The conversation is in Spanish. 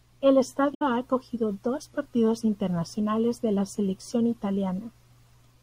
El estadio ha acogido dos partidos internacionales de la selección italiana.